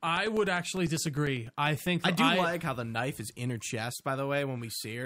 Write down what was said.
I would actually disagree. I think I do I, like how the knife is in her chest. By the way, when we see her,